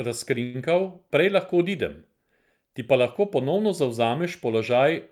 razkrinkal, prej lahko odidem, ti pa lahko ponovno zavzameš položaj